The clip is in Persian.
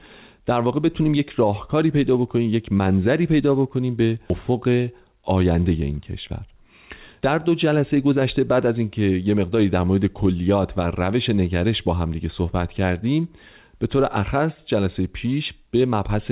در واقع بتونیم یک راهکاری پیدا بکنیم یک منظری پیدا بکنیم به افق آینده این کشور در دو جلسه گذشته بعد از اینکه یه مقداری در مورد کلیات و روش نگرش با هم دیگه صحبت کردیم به طور اخص جلسه پیش به مبحث